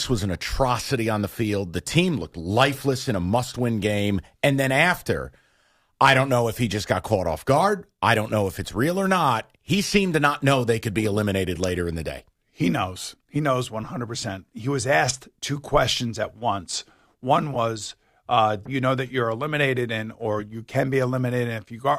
was an atrocity on the field. The team looked lifeless in a must win game. And then after, I don't know if he just got caught off guard. I don't know if it's real or not. He seemed to not know they could be eliminated later in the day. He knows. He knows 100%. He was asked two questions at once. One was, uh, do you know that you're eliminated and or you can be eliminated? And if you are